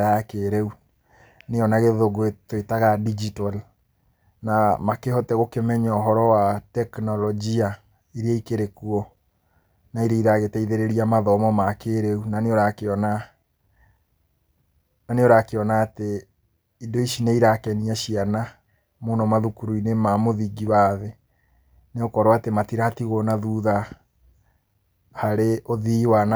ya kĩrĩu, nĩyo na Gĩthũngũ twĩtaga digital, na makĩhote gũkĩmenya ũhoro wa teknorojia iria ikĩrĩ kuo, na iria iragĩteithĩrĩria mathomo ma kĩrĩu na nĩũrakĩona na nĩũrakĩona atĩ indo ici nĩ irakenia ciana mũno mathukuru-inĩ ma mũthingi wa thĩ, nĩgũkorwo atĩ matiratigwo na thutha harĩ ũthii wa na